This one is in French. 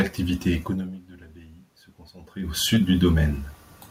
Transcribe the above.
l'activité économique de l'abbaye se concentrait au sud du domaine.